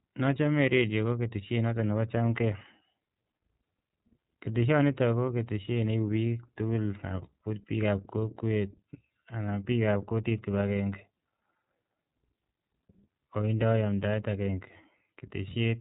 nachomei en redio ko chamgei, keteshonitok koibu bik kipagenge ak kokwet, keteshet Nebo amdaet agenge